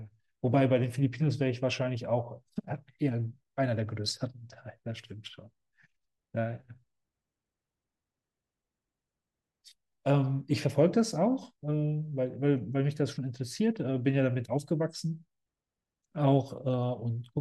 wobei bei den Filipinos wäre ich wahrscheinlich auch eher einer der größeren. Daher, Das stimmt schon. Daher, ähm, ich verfolge das auch, äh, weil, weil, weil mich das schon interessiert, äh, bin ja damit aufgewachsen. auch äh, und gucke